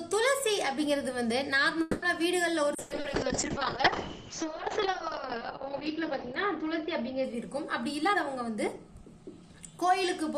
துளசி அப்படிங்கிறது வந்து நார்மலாக வீடுகளில் ஒரு சில பேர் வந்து வச்சிருப்பாங்க ஸோ ஒரு சில உங்க வீட்டில் பார்த்தீங்கன்னா துளசி அப்படிங்கிறது இருக்கும் அப்படி இல்லாதவங்க வந்து கோயிலுக்கு